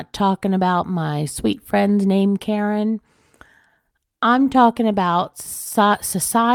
talking about my sweet friend's name, Karen. I'm talking about society